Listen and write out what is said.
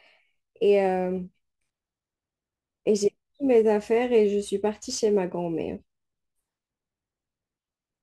et, euh, et j'ai pris mes affaires et je suis partie chez ma grand-mère.